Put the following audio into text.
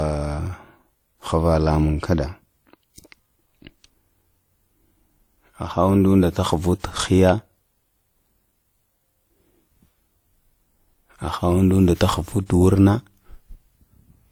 ghvə ləmunŋ kədə hə hə undəndlita ghvunta kəyə hə hə andunda tə ghvuntə wamə,